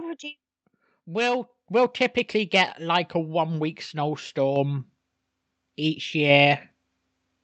ever do? We'll we'll typically get like a one week snowstorm each year.